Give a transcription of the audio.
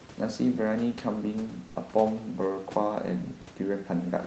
Nasi Briyani Kambing Apom Berkuah and Durian Pengat